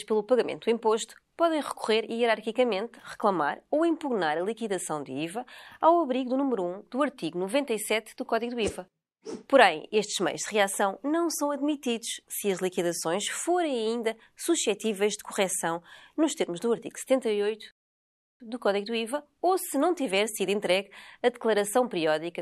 pelo pagamento do imposto podem recorrer hierarquicamente, reclamar ou impugnar a liquidação de IVA ao abrigo do número 1 do artigo 97 do Código do IVA. Porém, estes meios de reação não são admitidos se as liquidações forem ainda suscetíveis de correção nos termos do artigo 78 do Código do IVA ou se não tiver sido entregue a declaração periódica